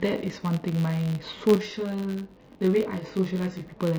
that is one thing my social the way I socialise with people